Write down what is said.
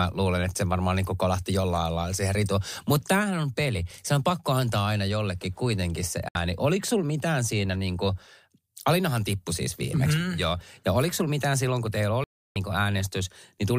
mä luulen, että se varmaan niinku kolahti jollain lailla siihen rituun. Mutta tämähän on peli. Se on pakko antaa aina jollekin kuitenkin se ääni. Oliko sulla mitään siinä niinku, Alinahan tippui siis viimeksi, mm-hmm. joo. Ja oliko sulla mitään silloin, kun teillä oli niinku äänestys, niin